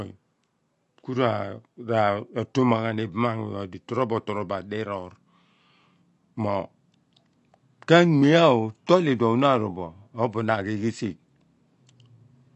kura kura tomaghan ibaam anmuny pho di tribo trobo adiroor mo kanmiao tool iduon na arobo oidi na aghi risigh